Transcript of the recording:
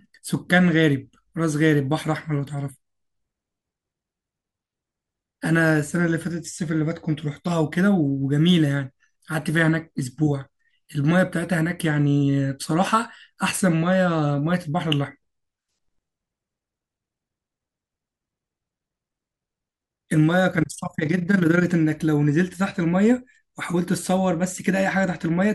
سكان غارب راس غارب بحر احمر لو تعرف انا السنه اللي فاتت الصيف اللي فات كنت رحتها وكده وجميله يعني قعدت فيها هناك اسبوع المايه بتاعتها هناك يعني بصراحه احسن مايه مايه البحر الاحمر المايه كانت صافيه جدا لدرجه انك لو نزلت تحت المايه وحاولت تصور بس كده اي حاجه تحت المايه